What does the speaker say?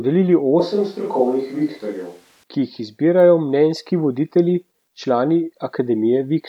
podelili osem strokovnih viktorjev, ki jih izbirajo mnenjski voditelji, člani Akademije